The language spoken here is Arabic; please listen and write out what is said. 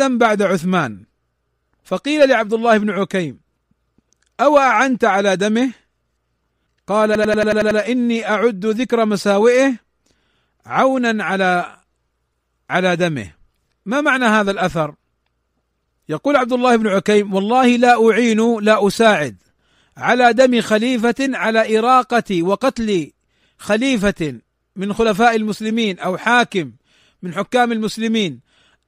بعد عثمان. فقيل لعبد الله بن عكيم أو أعنت على دمه قال إني أعد ذكر مساوئه عونا على على دمه ما معنى هذا الأثر يقول عبد الله بن عكيم والله لا أعين لا أساعد على دم خليفة على إراقة وقتل خليفة من خلفاء المسلمين أو حاكم من حكام المسلمين